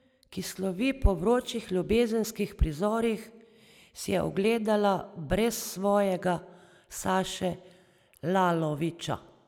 ki slovi po vročih ljubezenskih prizorih, si je ogledala brez svojega Saše Lalovića.